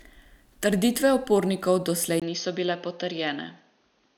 Trditve upornikov doslej niso bile potrjene.